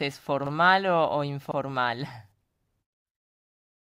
¿Es formal o, o informal?